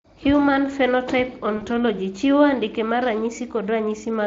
Human Phenotype Ontology chiwo andike mar ranyisi kod ranyisi mag